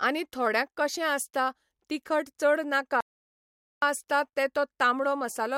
आनी थोड्यांक कशें आसता तिखट चड नाका आसता ते तो तांबडो मसालो